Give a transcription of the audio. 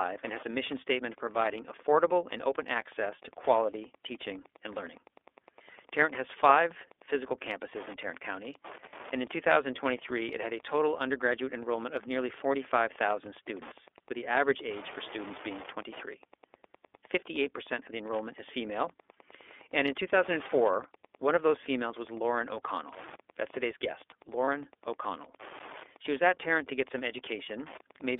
and has a mission statement of providing affordable and open access to quality teaching and learning. Tarrant has five physical campuses in Tarrant County, and in 2023, it had a total undergraduate enrollment of nearly 45,000 students, with the average age for students being 23. 58% of the enrollment is female, and in 2004, one of those females was Lauren O'Connell. That's today's guest, Lauren O'Connell. She was at Tarrant to get some education, maybe